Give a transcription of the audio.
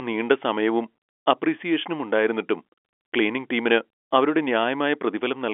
നീണ്ട സമയവും അപ്പ്രീസിയേഷനും ഉണ്ടായിരുന്നിട്ടും , ക്ലീനിംഗ് ടീമിന് അവരുടെ ന്യായമായ പ്രതിഫലം